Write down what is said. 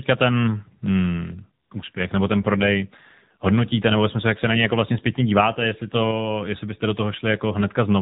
teďka ten hmm, úspěch nebo ten prodej hodnotíte, nebo jsme se, jak se na něj jako vlastně zpětně díváte, jestli, to, jestli byste do toho šli jako hnedka